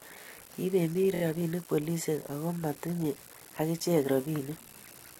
kiiben biik robinik polisiek, aku amu matinyei akichek robinik